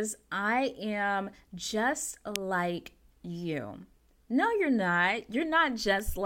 I am just like you. No, you're not. You're not just